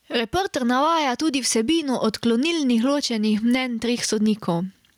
Reporter navaja tudi vsebino odklonilnih ločenih mnenj treh sodnikov.